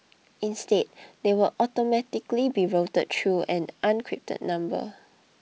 instead they will automatically be routed through an encrypted number